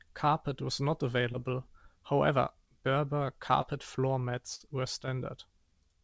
Carpet was not available, however berber carpet floor mats were standard.